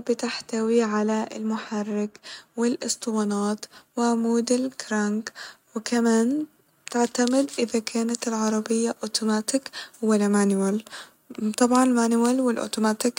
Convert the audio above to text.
بتحتوي على المحرك والاسطوانات وعمود الكرانك وكمان تعتمد اذا كانت العربية اوتوماتيك ولا مانيوال طبعا مانيوال و الأتوماتيك